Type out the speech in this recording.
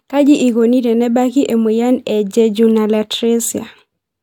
Kaji eikoni tenebaki emoyian e jejunalatresia?